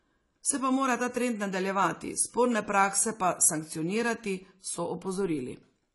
Se pa mora ta trend nadaljevati, sporne prakse pa sankcionirati, so opozorili.